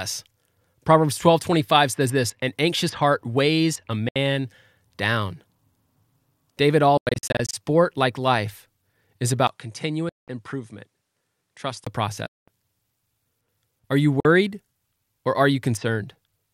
Proverbs 12:25 says this, an anxious heart weighs a man down. David always says, sport like life is about continuous improvement. Trust the process. Are you worried or are you concerned?